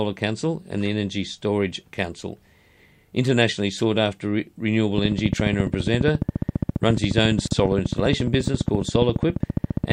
Council and the Energy Storage Council. Internationally sought after re- renewable energy trainer and presenter, runs his own solar installation business called SolarQuip, and